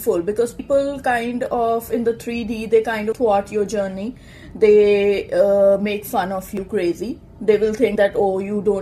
because people kind of in the 3d they kind of thwart your journey they uh, make fun of you crazy they will think that oh you don't